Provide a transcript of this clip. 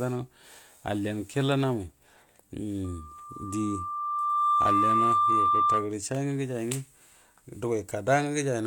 alliye kolla namay um die alliyan gə gətəə gərə shayi ngwo gəjay ngwə dugway kada’a nga gəjay